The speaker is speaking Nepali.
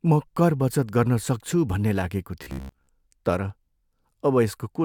म कर बचत गर्न सक्छु भन्ने लागेको थियो, तर अब यसको